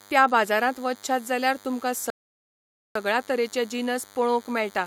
त्या बाजारांत वचशात जाल्यार तुमकां सगळ्या तरेचे जिनस पळोवंक मेळटा.